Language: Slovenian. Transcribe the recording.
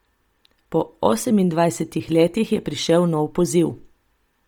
Po osemindvajsetih letih je prišel nov poziv.